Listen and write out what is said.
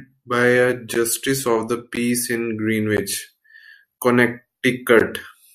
by a justice of the peace in Greenwich, Connecticut.